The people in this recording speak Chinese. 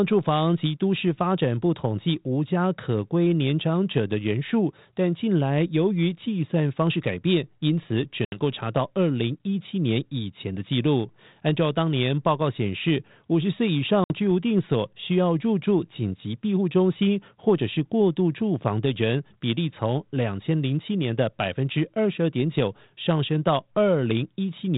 住房及都市发展部统计无家可归年长者的人数，但近来由于计算方式改变，因此只够查到二零一七年以前的记录。按照当年报告显示，五十岁以上居无定所、需要入住紧急庇护中心或者是过渡住房的人比例，从两千零七年的百分之二十二点九上升到二零一七